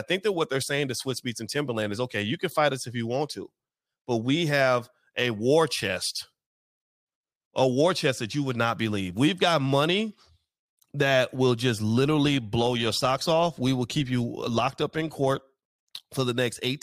think that what they're saying to Swizz Beatz and Timbaland is okay, you can fight us if you want to, but we have a war chest, a war chest that you would not believe. We've got money that will just literally blow your socks off. We will keep you locked up in court for the next